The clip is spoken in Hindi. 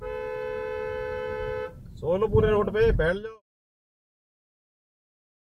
सोलो पूरे रोड पे बैठ जाओ तो एक तरह